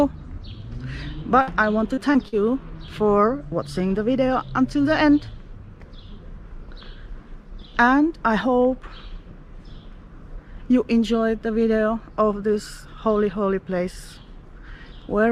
but I want to thank you for watching the video until the end and I hope you enjoyed the video of this holy holy place where